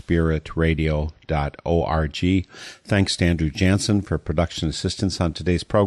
northernspiritradio.org. Thanks to Andrew Jansen for production assistance on today's